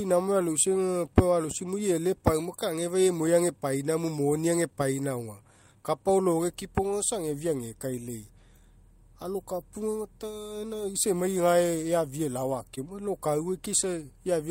inamo aloisai aga pau aloisa imoi e'ele pauma kai agefai emuai agepainao emu moni agepainaoga kapao lo'ogekipo aga isa ageafia agekailai aloapuga aga ta isa emai gae eafia elao alaoma oilokauai ke isa eafia